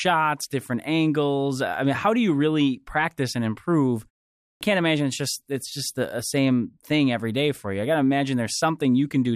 shots, different angles? I mean, how do you really practice and improve? can't imagine it's just it's just the same thing every day for you. I got to imagine there's something you can do